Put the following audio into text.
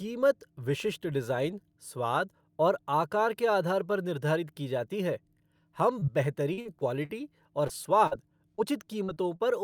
कीमत विशिष्ट डिज़ाइन, स्वाद और आकार के आधार पर निर्धारित की जाती है। हम बेहतरीन क्वॉलिटी और स्वाद उचित कीमतों पर